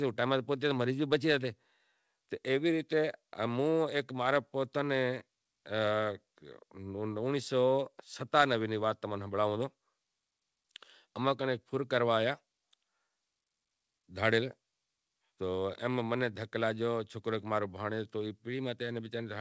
ماتھے پوہچے زائیں تو مریض بھی بچے زاشے۔ تو ایوی ریت موں ایک ماں رے پوتا نی اونڑیہہ سو ستانوے نی وات تماں نے ہنبھڑائوں تو اماں کنوں فر کروا آیا دھاڑیل تو منیں دھک لاگیو ایک سوکرے ناں دھک لاگیو